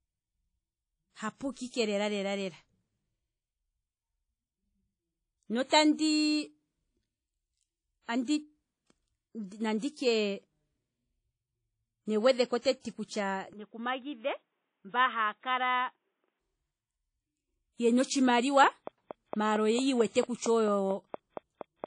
hapuka ike lela lela, notandi nandi tshe, negwedheko teti kutya, neku magidhe; mba haa kala yena otshimaliwa maala oyiiwete kutya oyo